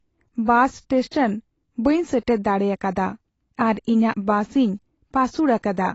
ᱵᱟᱥ station ᱵᱟᱹᱧ ᱥᱮᱴᱮᱨ ᱫᱟᱲᱮ ᱟᱠᱟᱫᱼᱟ ᱟᱨ ᱤᱧᱟᱹᱜ ᱵᱟᱥᱤᱧ ᱯᱟᱹᱥᱩᱲ ᱟᱠᱟᱫᱟ